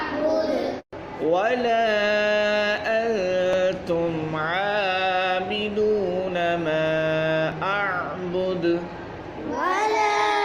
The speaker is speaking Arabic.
أعبد ولا أنتم عابدون ما أعبد ولا